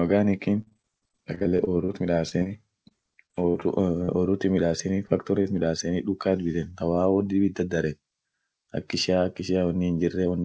oganikin sagale orrut midaseni orru-orrutin midasini faktorit midaseni dukaat biten ta ba won dibi it dadaren ak ishia ak ishia woni hinjirre wonni